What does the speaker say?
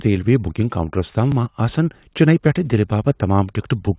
railway booking counters تام آسن چنئی پیٹھ دلہ باپت تمام ٹکٹہ بُک